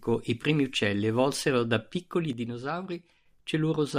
i primi uccelli evolsero da piccoli dinosauri celurosauri.